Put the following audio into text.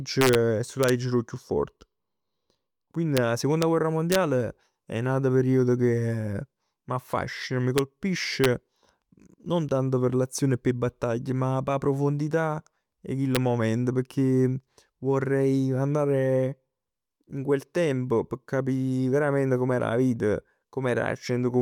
è sul 'a legge d' 'o chiù fort. Quindi 'a Seconda Guerra Mondiale è n'ato periodo che m'affascina, mi colpisce, non tanto per le azioni e p' 'e battaglie, ma p' 'a profondità 'e chillu moment pecchè vorrei andare in quel tempo p' capì veramente come era 'a vita, come era 'a gente